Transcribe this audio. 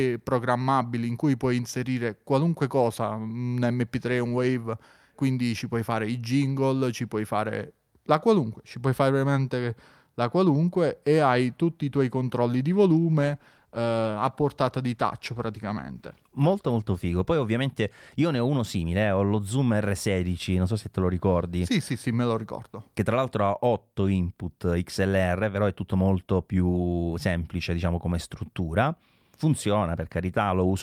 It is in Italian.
preprogrammabili in cui puoi inserire qualunque cosa, un MP3, un Wave, quindi ci puoi fare i jingle, ci puoi fare la qualunque, ci puoi fare veramente la qualunque e hai tutti i tuoi controlli di volume, eh, a portata di touch praticamente. Molto molto figo. Poi ovviamente io ne ho uno simile, eh, ho lo Zoom R16, non so se te lo ricordi. Sì, sì, sì, me lo ricordo. Che tra l'altro ha 8 input XLR, però è tutto molto più semplice, diciamo, come struttura funziona per carità, lo uso